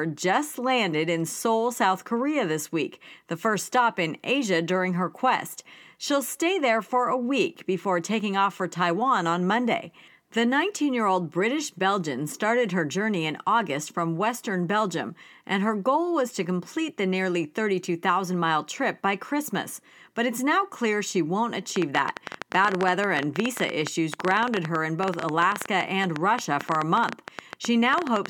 just landed in Seoul, South Korea this week, the first stop in Asia during her quest. She'll stay there for a week before taking off for Taiwan on Monday. The 19 year old British Belgian started her journey in August from Western Belgium, and her goal was to complete the nearly 32,000 mile trip by Christmas. But it's now clear she won't achieve that Bad weather and visa issues grounded her in both Alaska and Russia for a month. She now hopes